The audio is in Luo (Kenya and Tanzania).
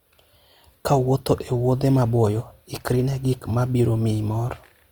Kawuotho e wuodhe maboyo, ikri ne gik ma biro miyi mor.